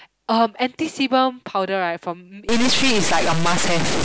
um anti sebum powder right from Innisfree is like a must have